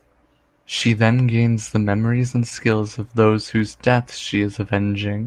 She then gains the memory and skills of those whose deaths she is avenging.